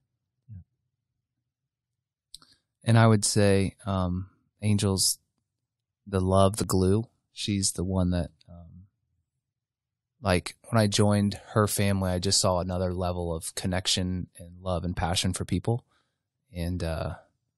Yeah. And I would say, um, Angel's the love, the glue. She's the one that, um, like, when I joined her family, I just saw another level of connection and love and passion for people. And uh,